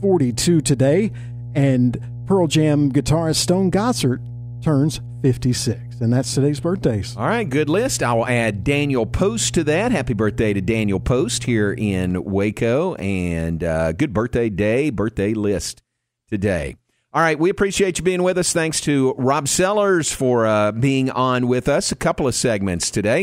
42 today, and Pearl Jam guitarist Stone Gossard turns 56. And that's today's birthdays. All right, good list. I will add Daniel Post to that. Happy birthday to Daniel Post here in Waco. And uh, good birthday day, birthday list today. All right, we appreciate you being with us. Thanks to Rob Sellers for uh, being on with us. A couple of segments today.